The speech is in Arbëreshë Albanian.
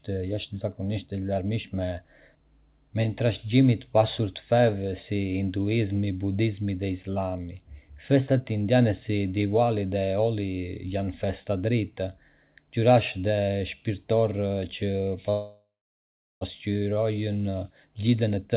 jashtëzakonisht e larmishme, me një trashëgimi të pasur të feve si hinduizmi, budizmi dhe islami. Festat indiane si Diwali dhe Holi janë festa drite, ngjyrash dhe shpirtërore që pasqyrojnë lidhjen e